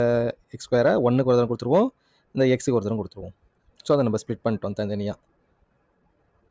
X eh, ஸ்கொயரை ஒன்றுக்கு ஒருத்தரம் கொடுத்துருவோம் இந்த எக்ஸுக்கு ஒருத்தரம் கொடுத்துருவோம் ஸோ அதை நம்ம ஸ்ப்ளிட் பண்ணிட்டோம் தனித்தனியாக